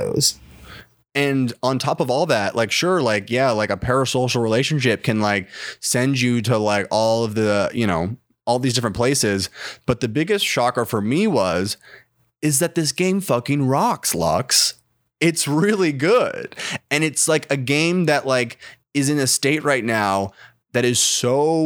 knows? and on top of all that like sure like yeah like a parasocial relationship can like send you to like all of the you know all these different places but the biggest shocker for me was is that this game fucking rocks lux it's really good and it's like a game that like is in a state right now that is so